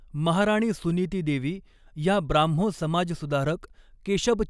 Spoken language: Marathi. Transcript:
महाराणी सुनीती देवी ह्या ब्राह्मो समाजसुधारक केशबचंद्र